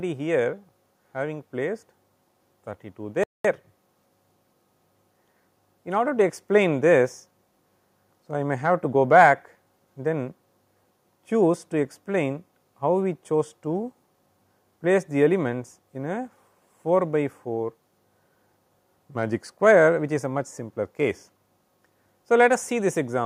here having placed 32 there? In order to explain this, so I may have to go back then choose to explain how we chose to place the elements in a 4 by 4 magic square which is a much simpler case. So, let us see this